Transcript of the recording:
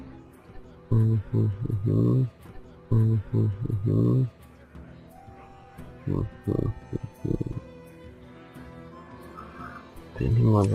Den hier mal